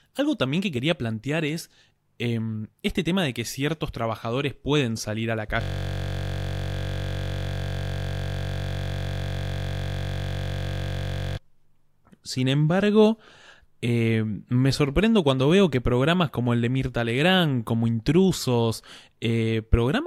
Algo también que quería plantear es Em, este tema de que ciertos trabajadores pueden salir a la calle, Sin embargo, em, me sorprendo cuando veo que programas como el de Mirta Legrand, como Intrusos, eh, programas